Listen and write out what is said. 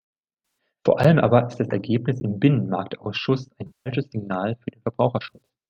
Vor allem aber ist das Ergebnis im Binnenmarktausschuss ein falsches Signal für den Verbraucherschutz.